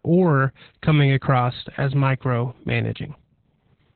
or coming across as micromanaging?